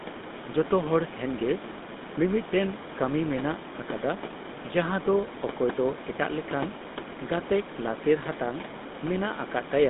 ᱡᱷᱚᱛᱚᱦᱚᱲ ᱴᱷᱮᱱᱜᱮ ᱢᱤᱫᱢᱤᱫᱴᱮᱱ ᱠᱟᱹᱨᱤ ᱢᱮᱱᱟᱜ ᱟᱠᱟᱫᱟ ᱡᱟᱦᱟᱸᱭ ᱫᱚ ᱚᱠᱚᱭ ᱫᱚ ᱮᱴᱟᱜ ᱞᱮᱠᱟᱱ ᱜᱟᱛᱮᱜ ᱞᱟᱥᱮᱨ ᱦᱟᱛᱟᱝ ᱢᱮᱱᱟᱜ ᱟᱠᱟᱫ ᱛᱟᱭᱟ